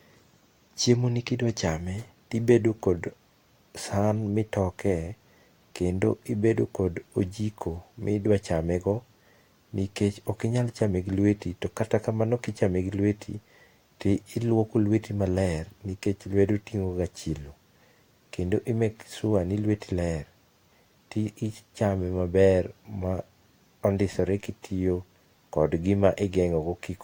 Chiemoni kidwa chame, to ibedo kod san mitoke kendo ibedo kod ojiko ma idwa chamego nikech ok inyal chame gi lweti to kata kamano kichame gi lweti toiluoko lweti maler nikech lwedo ting'o ga chilo. Kendo i make sure ni lweti ler to ichame maber mondisore kod gima igeng'o go kik